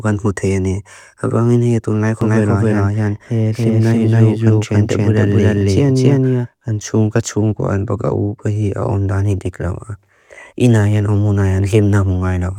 kan hóté yáni, k'avá hín hé tunla hiko vela hian limna hizu kan txéan tebula léin txéaniya, kan txún ka txún wá albaga u k'uhí á ondáni tík la wá. Ín á hian omún á hian limna mungái la